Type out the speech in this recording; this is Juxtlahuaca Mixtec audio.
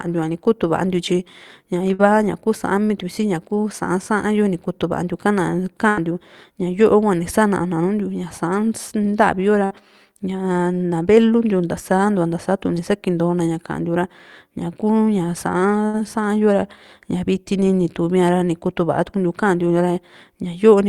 ntiua in kutuvan tiu a tyi ña iva ña kuu Sa'an mintiu siña kuu Sa'an saan yo ni kutuvantiu kana ka´an nitiu ña yoo hua ni sana na nuntiu ña Sa'an ndavi yo ra ñaa na velu ntiu ntasantua ntasatu ni sakintona ña kantiu ra ña ku ña Sa'an san yo ra ña vitini ni tuvi´a ra ni kutuvatuntiu ka´an ntiu ra ña yo´ni